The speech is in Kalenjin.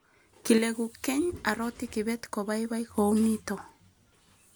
kileku keny aroti kibet ko baibai kou nito